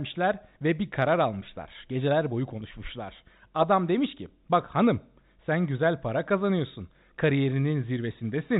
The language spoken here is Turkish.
vermişler ve bir karar almışlar. Geceler boyu konuşmuşlar. Adam demiş ki bak hanım sen güzel para kazanıyorsun. Kariyerinin zirvesindesin.